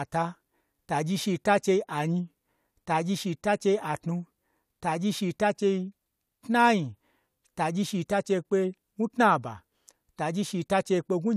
ata, tagyi shita n chei anyi, tagyi shita n chei atnu, tagyi shita n chei tnai, tagyi shita n chei kpe gnwu tnaba, tagyi shita n chei kpe gnwu